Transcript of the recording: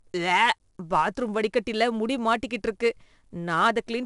உவ்வே! பாத்ரூம் வடிகட்டில முடி மாட்டிக்கிட்டு இருக்கு. நான் அத கிளீன்